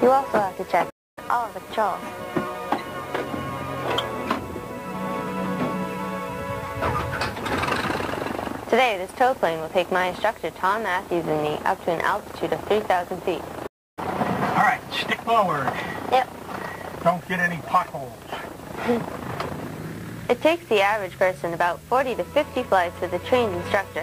You also have to check all of the controls. Today, this tow plane will take my instructor Tom Matthews and me up to an altitude of 3,000 feet. Stick forward. Yep. Don't get any potholes. it takes the average person about 40 to 50 flights with a trained instructor